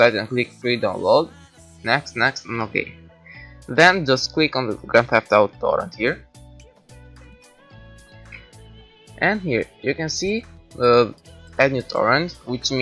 and click free download next next and okay then just click on the Grand Theft Auto torrent here and here you can see the uh, add new torrent which